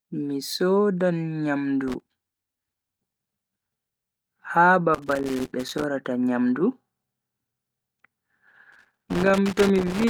Mi sodan nyamdu ha babal be sorata nyamdu ngam tomi vi